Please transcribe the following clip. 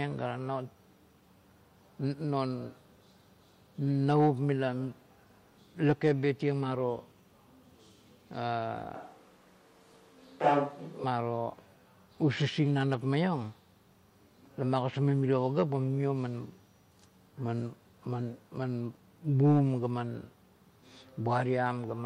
meng ga non- non navup mila lake betien maro "ha" "ta" maro usising na nap maiong la magosarmeng ga numio man-man-man bum ga man buariam ga